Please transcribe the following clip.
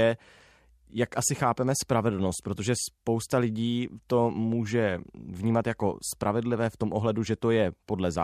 jak asi chápeme spravedlnost, protože spousta lidí to může vnímat jako spravedlivé v tom ohledu, že to je podle